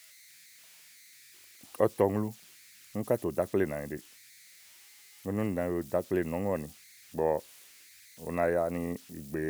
ɔ̀tɔ ŋlú úni ká tò ɖò ákple nanyiɖèe. úni úni na mi dò ákple nɔ̀ɔ́ŋɔ̀ni, ígbɔ u na ya nì ìgbè